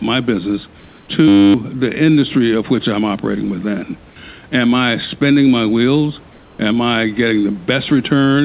my business, to the industry of which I'm operating within? Am I spending my wheels? Am I getting the best return